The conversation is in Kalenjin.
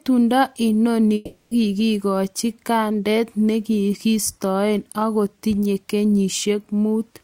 Ngetundo inano kokakikachi gandet Nosikitok akotinye kenyishek Mut